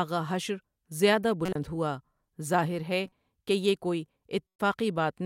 آغا حشر زیادہ بلند ہوا ظاہر ہے کہ یہ کوئی اِتفاقی بات